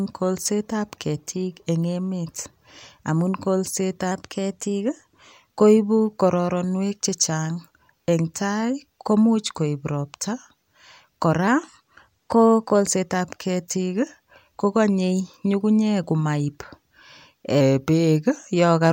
kolsetab ketik eng' emet amun kolsetab ketik koibu kororonwek chechang eng' taai koimuch koib robta kora ko kolsetab ketik kokonye ng'ung'unyek komoib eeh beek yoon